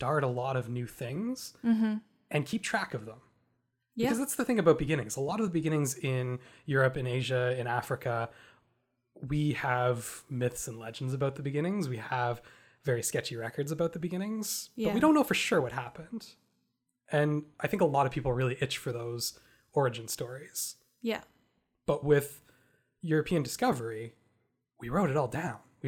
a lot of new things mm-hmm. and keep track of them. Yeah. Because that's the thing about beginnings. A lot of the beginnings in Europe, in Asia, in Africa, we have myths and legends about the beginnings. We have very sketchy records about the beginnings, yeah. but we don't know for sure what happened. And I think a lot of people really itch for those origin stories. Yeah. But with European discovery, we wrote it all down. We